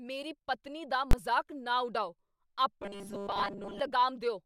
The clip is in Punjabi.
ਮੇਰੀ ਪਤਨੀ ਦਾ ਮਜ਼ਾਕ ਨਾ ਉਡਾਓ! ਆਪਣੀ ਜ਼ੁਬਾਨ ਨੂੰ ਲਗਾਮ ਦਿਉ !